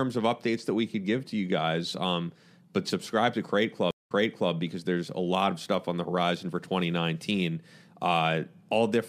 terms of updates that we could give to you guys. Um, but subscribe to Crate Club because there's a lot of stuff on the horizon for 2019. Uh, all different